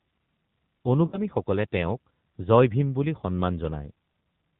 অনুগামীসকলে তেওঁক জয় ভীম বুলি সন্মান জনায়।